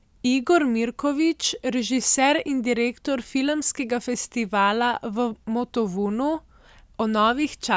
Igor Mirković, režiser in direktor filmskega festivala v Motovunu, o novih